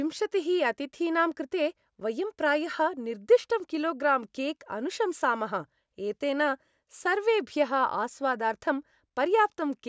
विंशतिः अतिथीनां कृते वयं प्रायः निर्दिष्टं किलोग्रां केक् अनुशंसामः, एतेन सर्वेभ्यः आस्वादार्थं पर्याप्तं